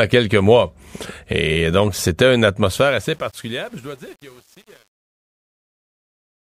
quelques mois. Et donc c'était une atmosphère assez particulière. je dois dire qu'il y a aussi euh, c'est, je